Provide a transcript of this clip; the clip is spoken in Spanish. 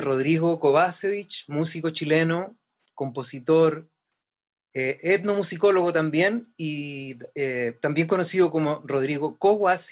Rodrigo Kovacevic, músico chileno, compositor, eh, etnomusicólogo también y eh, también conocido como Rodrigo Kowasi